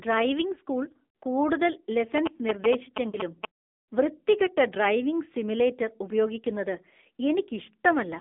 Driving school കൂടുതൽ lessons നിർദ്ദേശിച്ചെങ്കിലും, വൃത്തികെട്ട ഡ്രൈവിംഗ് സിമുലേറ്റർ ഉപയോഗിക്കുന്നത് എനിക്ക് ഇഷ്ടമല്ല .